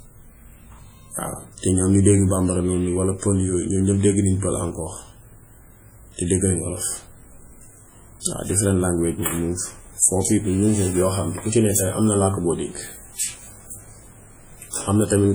Waaw te ñoom ñi dégg bàmbara noonu walla pël yooyu, ñoom ñépp dégg nañ pël encore, te dégga nañ olof. Waaw different language yooyu moom miŋ fa. Four people ñu ŋi foofu yoo xam ne, ku ci nekka rekk am na làkka boo dégg. Am na tamit